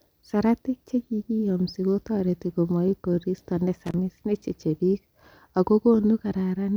Saratik che kakiyamsii kotere komoe koristo nesamis nechechebik, ak kokonu kokararanit